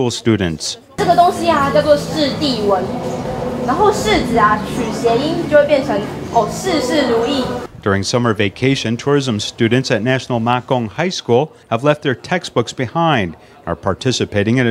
students. 这个东西啊，叫做释地文，然后“世”字啊，取谐音就会变成哦，事事如意。during summer vacation, tourism students at National Magong High School have left their textbooks behind, are participating in a